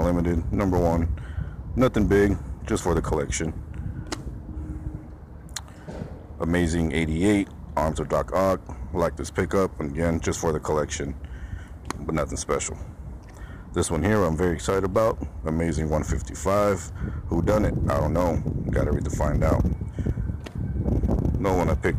Unlimited, number one. Nothing big, just for the collection. Amazing 88, Arms of Doc Ock. Like this pickup, again, just for the collection, but nothing special. This one here I'm very excited about. Amazing 155. Who done it? I don't know. Gotta read to find out no one I picked